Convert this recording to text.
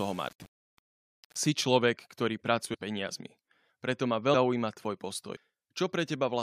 toho, Martin. Si človek, ktorý pracuje peniazmi. Preto ma veľmi zaujíma tvoj postoj. Čo pre teba